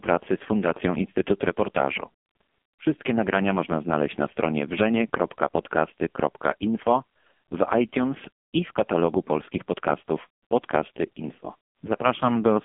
współpracy z Fundacją Instytut Reportażu. Wszystkie nagrania można znaleźć na stronie wrzenie.podcasty.info, w iTunes i w katalogu polskich podcastów Podcasty Info. Zapraszam do